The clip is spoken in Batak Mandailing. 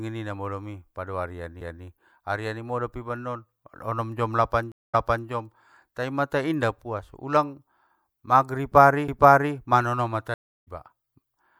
namodomi pado ariani, ariani modom pe iba non onom jom lapan jom tai matai inda puas ulang, magrib ari manono mata niba,